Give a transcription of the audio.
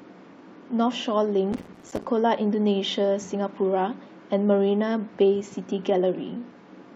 Northshore Link Sekolah Indonesia Singapura and Marina Bay City Gallery